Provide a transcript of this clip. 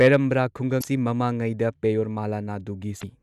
ꯄꯦꯔꯥꯝꯕ꯭ꯔꯥ ꯈꯨꯡꯒꯪ ꯑꯁꯤ ꯃꯃꯥꯡꯉꯩꯗ ꯄꯌꯌꯣꯔꯃꯥꯂꯥ ꯅꯥꯗꯨ ꯒꯤ